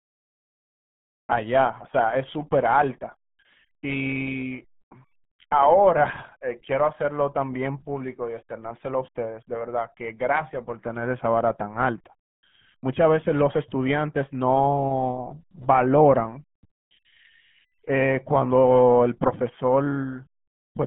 Allá, o sea, es súper alta. Y ahora eh, quiero hacerlo también público y externárselo a ustedes, de verdad, que gracias por tener esa vara tan alta. Muchas veces los estudiantes no valoran cuando el profesor pues